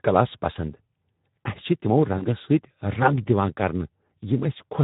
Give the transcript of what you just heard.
Class پسنٛد۔ اسہِ چھ تمو رنٛگو سۭتۍ رنٛگ دِوان کرنہٕ یِم أسۍ خۄش